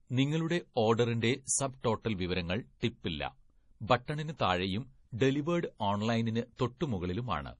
നിങ്ങളുടെ ഓഡറിൻ്റെ സബ്ടോട്ടൽ വിവരങ്ങൾ ടിപ്പ് ഇല്ല ബട്ടണിന് താഴെയും ഡെലിവേഡ് ഓൺലൈനിന് തൊട്ടുമുകളിലും ആണ്,